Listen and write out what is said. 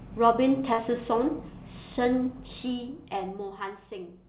Robin Tessensohn Shen Xi and Mohan Singh